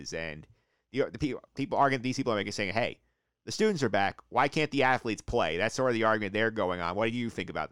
And the, the people, people arguing, these people are making saying, hey, the students are back. Why can't the athletes play? That's sort of the argument they're going on. What do you think about